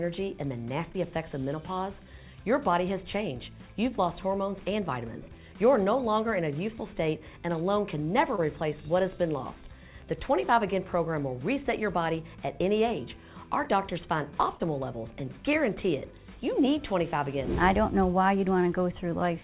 energy and the nasty effects of menopause? Your body has changed. You've lost hormones and vitamins. You're no longer in a youthful state and alone can never replace what has been lost. The 25 Again program will reset your body at any age. Our doctors find optimal levels and guarantee it. You need 25 Again. I don't know why you'd want to go through life